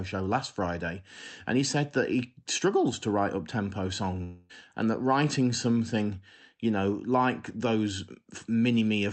show last Friday, and he said that he struggles to write up tempo songs, and that writing something, you know, like those mini me of